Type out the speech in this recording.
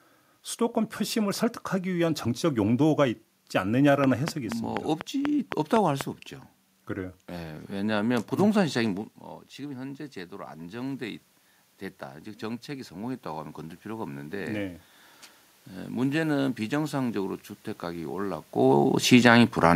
수도권 표심을 설득하기 위한 정치적 용도가 있지 않느냐라는 해석이 있습니다. 뭐 없지 없다고 할 수 없죠. 그래요. 네, 왜냐하면 부동산 시장이 어, 지금 현재 제도로 안정돼 됐다. 즉 정책이 성공했다고 하면 건들 필요가 없는데 네. 예, 문제는 비정상적으로 주택 가격이 올랐고 시장이 불안해하는